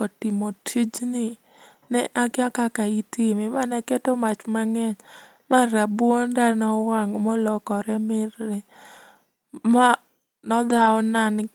timo tijni, ne akia kaka itime mane aketo mach mang'eny ma rabuonda nowang' molokore mirni. Ma ne odhawna